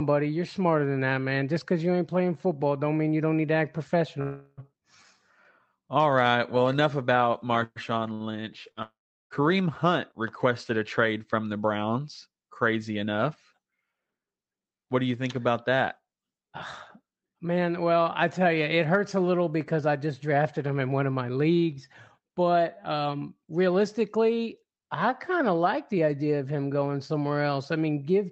buddy. You're smarter than that, man. Just because you ain't playing football don't mean you don't need to act professional, All right. Well, enough about Marshawn Lynch. Kareem Hunt requested a trade from the Browns. Crazy enough. What do you think about that? Man, well, I tell you, it hurts a little because I just drafted him in one of my leagues. But um, realistically, I kind of like the idea of him going somewhere else. I mean, give